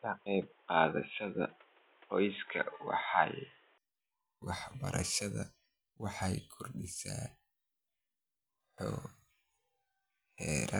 Ka qayb qaadashada qoysaska waxbarashada waxay kordhisaa heerarka